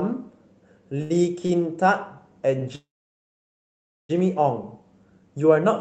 Lee Kin Tat and Jimmy Ong you are not